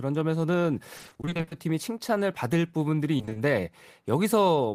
그런 점에서는 우리 대표팀이 칭찬을 받을 부분들이 있는데 여기서